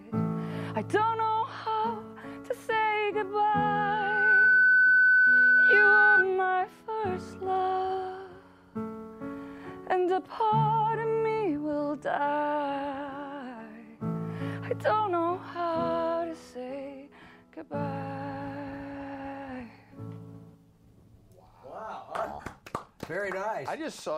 I don't know goodbye. You were my first love, and a part of me will die. I don't know how to say goodbye. Wow. Very nice. I just saw